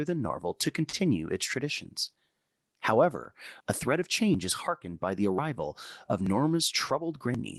than Narvel to continue its traditions. However, a threat of change is hearkened by the arrival of Norma's troubled grandniece,